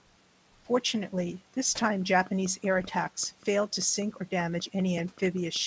Fortunately, this time Japanese air attacks failed to sink or damage any amphibious